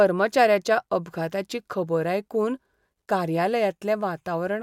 कर्मचाऱ्याच्या अपघाताची खबर आयकून कार्यालयांतलें वातावरण